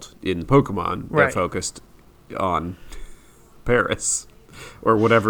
In Pokemon, right. they're focused on Paras or whatever